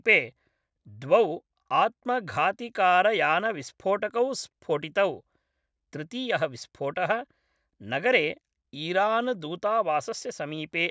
द्वौ आत्मघातिकारयानविस्फोटकौ स्फोटितौ, तृतीयः विस्फोटः नगरे ईरानदूतावासस्य समीपे